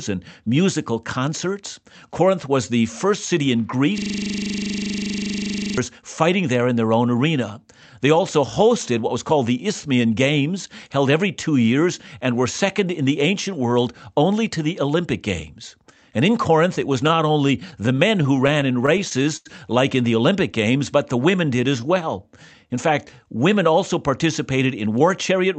and musical concerts. Corinth was the first city in Greece fighting there in their own arena. They also hosted what was called the Isthmian Games, held every two years, and were second in the ancient world only to the Olympic Games. And in Corinth, it was not only the men who ran in races, like in the Olympic Games, but the women did as well. In fact, women also participated in war chariot